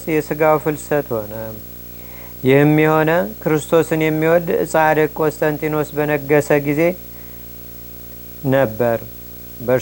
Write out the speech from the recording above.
የሥጋው ፍልሰት ሆነ። ይህም የሆነ ክርስቶስን የሚወድ ጻድቅ ቆስጠንጢኖስ በነገሰ ጊዜ ነበር። በእርሱ